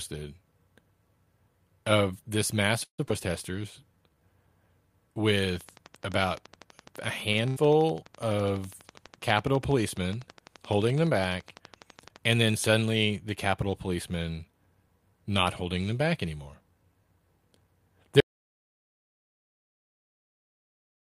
posted of this mass of protesters with about a handful of Capitol policemen holding them back, and then suddenly the Capitol policemen not holding them back anymore. There,